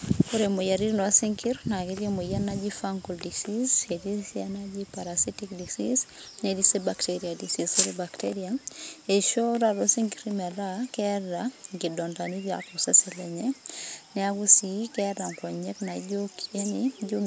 Ore imoyiaritin oosinkirr naa ketii emoyian naji Fungal disease, etii sii enaji parasitic disease netii sii bacteria disease. Ore bacteria eishoo taata osinkirri metaa keeta nkidondani tiatua osesen lenye. Neeku sii keeta nkonyek naijo yaani ijo